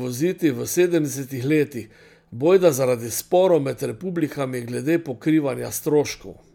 voziti v sedemdesetih letih, bojda zaradi sporov med republikami glede pokrivanja stroškov.